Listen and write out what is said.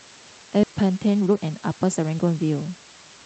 Ava Petain Road and Upper Serangoon View